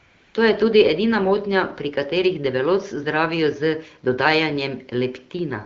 To je tudi edina motnja, pri kateri debelost zdravijo z dodajanjem leptina.